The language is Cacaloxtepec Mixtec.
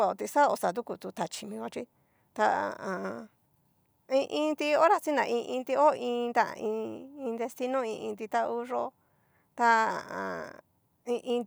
xa oxa duku tu tachii mio chí, ta ha a an. i iinti horasi na i iinti hó iin tan iin destino i iinti ta ngu yo'o, ta ha a an. i iinti